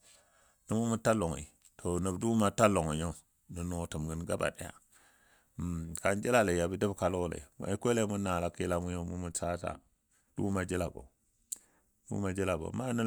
nəmo mun ta lɔgi to nəb dʊʊmo a ta lɔgɔ nyo nən nɔɔtəmgən gaba ɗaya kabo jəle yabɔ doubka lɔle mu kole mɔ nɔɔla kela mɔi mun saa saa dʊʊmo. Jəlabɔ, dʊʊmɔ. Jəlabɔ. Na nəl